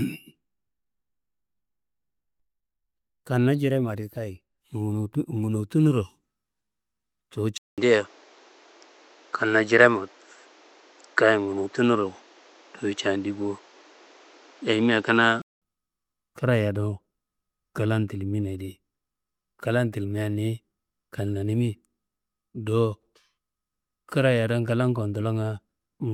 Kanna jiremma adi kayi ngunuturo tuyi cendia? Kanna jiremma kayi ngunutunuro tuyi cendi bo, ayimia kanaa fada yadumu klan tiliminayedi, klan tilimea niyi kannanimi. Do kra yadumu klan kudulonga